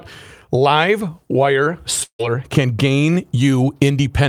Live Wire Solar can gain you independence.